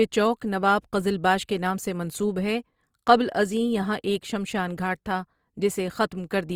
چوک نواب قزلباش کے نام سے منسوب ہے قبل ازیں یہاں ایک شمشان گھاٹ تھا جسے ختم کر